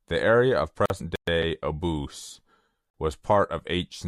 The area of present-day Obuse was part of ancient